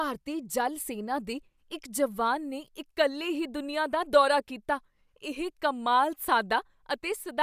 ਭਾਰਤੀ ਜਲ ਸੈਨਾ ਦੇ ਇੱਕ ਜਵਾਨ ਨੇ ਇਕੱਲੇ ਹੀ ਦੁਨੀਆ ਦਾ ਦੌਰਾ ਕੀਤਾ। ਇਹ ਕਮਾਲ, ਸਾਦਾ ਅਤੇ